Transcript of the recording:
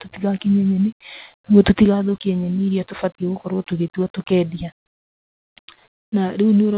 tũtigakinye nyeni, nĩguo tũtigathũkie nyeni iria tũbatiĩ gũkorwo tũgĩtua tũkĩendia, na rĩu nĩũrona